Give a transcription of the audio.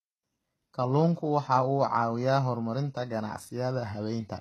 Kalluunku waxa uu caawiyaa horumarinta ganacsiyada habaynta.